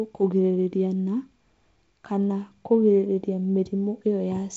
kũgirĩrĩria na/kana kũgirĩrĩria mĩrimũ ĩyo ya